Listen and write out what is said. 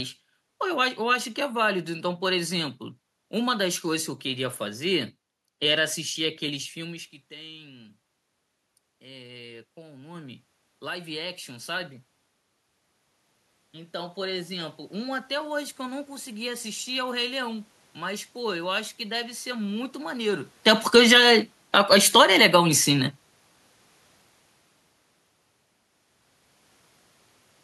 pô, eu, a- eu acho que é válido. Então, por exemplo, uma das coisas que eu queria fazer era assistir aqueles filmes que tem é, com o nome live action, sabe? Então, por exemplo, um até hoje que eu não consegui assistir é o Rei Leão. Mas, pô, eu acho que deve ser muito maneiro. Até porque eu já. A, a história é legal em si, né?